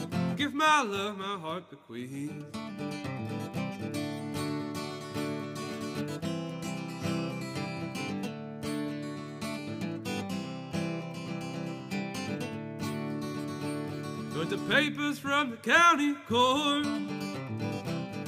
give my love my heart queen. Got the papers from the county court and